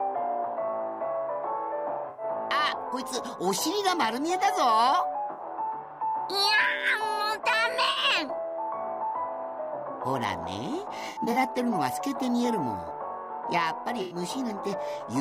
あこいつお尻が丸見えだぞいやもうダメほらね狙ってるのは透けて見えるもんやっぱり MC なんてゆ